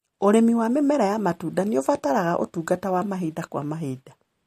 ũrĩmi wa mĩmera ya matunda nĩũbataraga ũtungata wa mahinda kwa mahinda.